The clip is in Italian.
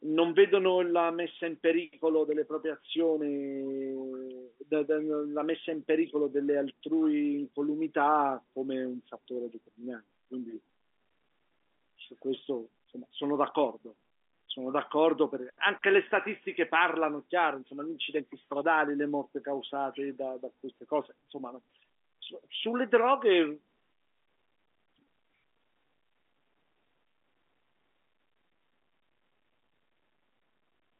non vedono la messa in pericolo delle proprie azioni, da- da- la messa in pericolo delle altrui incolumità come un fattore determinante. Quindi su questo, insomma, sono d'accordo. Sono d'accordo perché anche le statistiche parlano chiaro, insomma, gli incidenti stradali, le morte causate da, da queste cose, insomma, no. Su- sulle droghe,